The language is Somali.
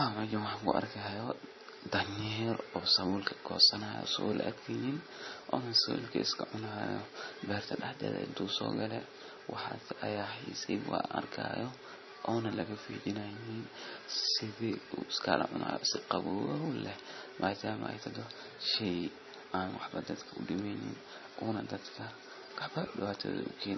Meshan waxan kuarkihayo danyer o sawulka gosanihayoo asag o laarkeynin o sawulka cunayooo berta dahdetha intu sogaloo waxas aya xis an arkayo one lafijineynin sithu iskagacunayo si qawooow leh madama ey tahdo shey en waxbo dadka udimeynin ona dadka wax diwato ileneynin